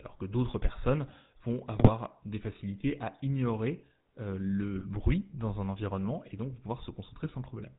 alors que d'autres personnes vont avoir des facilités à ignorer euh, le bruit dans un environnement et donc pouvoir se concentrer sans problème.